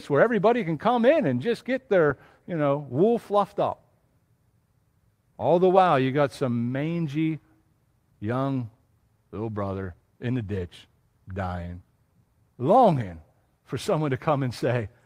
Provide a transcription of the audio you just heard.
where everybody can come in and just get their, you know, wool fluffed up. All the while, you got some mangy young little brother in the ditch, dying, longing for someone to come and say,